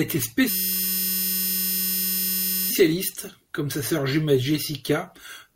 était spécialiste, comme sa sœur jumelle Jessica,